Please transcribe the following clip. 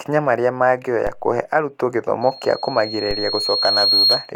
Makinya marĩa mangĩoya kũhe arutwo gĩthomo gĩa kũmagirĩrĩria gũcoka na thutha